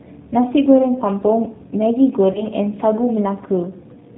Nasi Goreng Kampung Maggi Goreng and Sagu Melaka